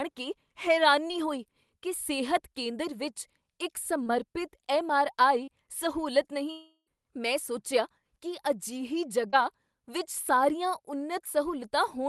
ਕੇ ਹੈਰਾਨੀ ਹੋਈ ਕੀ ਸਿਹਤ ਕੇਂਦਰ ਵਿੱਚ ਇੱਕ ਸਮਰਪਿਤ ਐੱਮ. ਆਰ. ਆਈ. ਸਹੂਲਤ ਨਹੀਂ ਮੈਂ ਸੋਚਿਆ ਕੀ ਅਜਿਹੀ ਜਗ੍ਹਾ ਵਿੱਚ ਸਾਰੀਆਂ ਉੱਨਤ ਸਹੂਲਤਾਂ